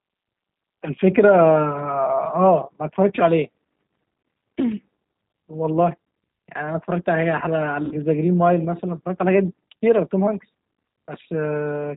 الفكرة اه ما اتفرجتش عليه والله يعني انا اتفرجت على على على ذا جرين مايل مثلا اتفرجت على حاجات كتيرة توم هانكس بس آه